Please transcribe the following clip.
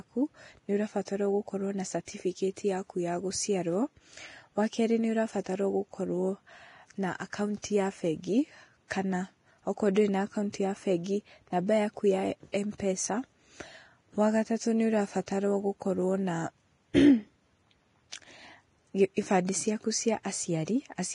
gĩaku, nĩ ũrabatara gũkorwo na certificate yaku ya gũciarwo, wa kerĩ, nĩ ũrabatara gũkorwo na akaũnti ya bengi, kana okorwo ndũrĩ na akaũnti ya bengi, namba yaku ya M-Pesa, wa gatatũ, nĩ ũrabatara gũkorwo na ibandĩ ciaku cia aciari,